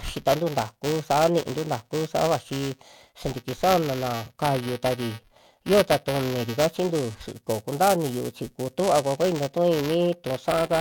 kaxi tantu ntaku, saa niintu ntaku saa vaxi sintiki saanana kayutari yoo'ta tuniri kachintu, su koo kunta iniyuu chi kutuva kuakuai tatu'ui mi tu'u sa'aka